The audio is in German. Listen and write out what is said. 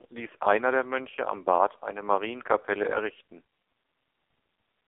ließ einer der Mönche am Bad eine Marienkapelle errichten.